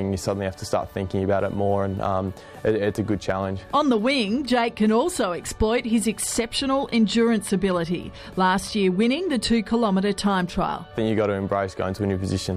you suddenly have to start thinking about it more, and um, it, it's a good challenge. On the wing, Jake can also exploit his exceptional endurance ability. Last year, winning the two kilometre time trial. I think you've got to embrace going to a new position.